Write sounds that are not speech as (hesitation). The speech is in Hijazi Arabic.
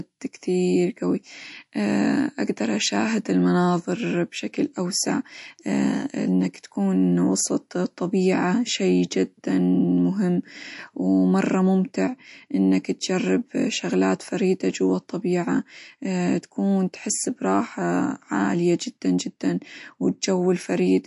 كثير قوي، (hesitation) أقدر أشاهد المناظر بشكل أوسع، (hesitation) إنك تكون وسط طبيعة شي جدًا مهم، ومرة ممتع إنك تجرب شغلات فريدة جوا الطبيعة (hesitation) تكون تحس براحة عالية جدًا جدًا، والجو الفريد،